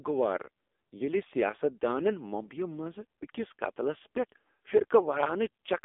ناگوار ییٚلہ سیاست دانن ممبیہِ منٛز أکس قتلس پیٹھ فرقہ وارانہ چکر